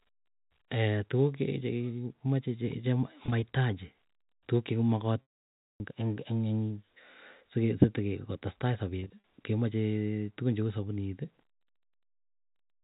tukuk che chek chekimache maitaji tugukuk chemakatin eng eng seteke kotestai sopeti kemache tugun cheu sapuniiti,